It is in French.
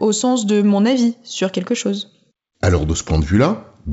au sens de mon avis sur quelque chose. Alors de ce point de vue-là, bien